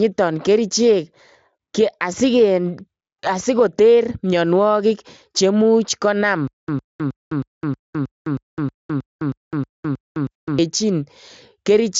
tanyiton kerichek asikoter mionwokik cheimuch konam kokindechin kerichek